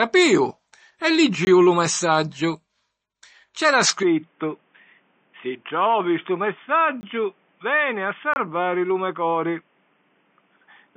grapìu e liggìu lu messaggiu. C'era scrittu: «Si trovi stu messaggiu, veni a sarvari lu me cori». La